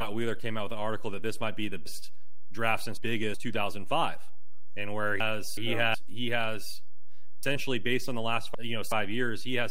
Wheeler, came out with an article that this might be the biggest draft since 2005, and where he yeah. has he has, you know, essentially based on the last five years, he has